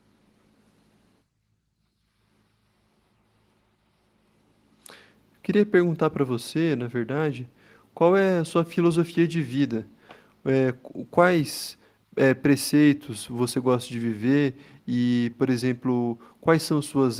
Queria perguntar para você, na verdade, qual é a sua filosofia de vida? Eh, qu- quais eh, preceitos você gosta de viver e, por exemplo, quais são suas